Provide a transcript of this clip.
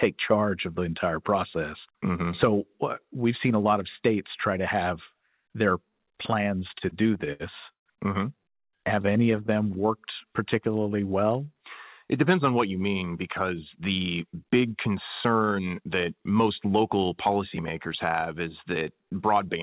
take charge of the entire process. Mm-hmm. So uh, we've seen a lot of states try to have their plans to do this. Mm-hmm. Have any of them worked particularly well? It depends on what you mean, because the big concern that most local policymakers have is that broadband